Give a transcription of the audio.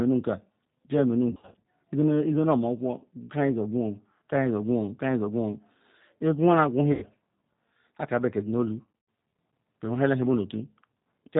menuka jiwa menuka iyele omuokwukwo ka nhe ijioqwuoo kenhe ijoquwo kenhe ijioqwuo iqwuna iqwuhia akabe kodi nu olu bewe hiala nhe be nutan kari